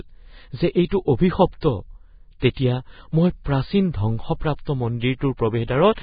যে এইটো অভিশপ্ত তেতিয়া মই প্ৰাচীন ধ্বংসপ্ৰাপ্ত মন্দিৰটোৰ প্ৰৱেশদ্বাৰত